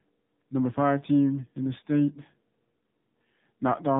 number five team in the state, knocked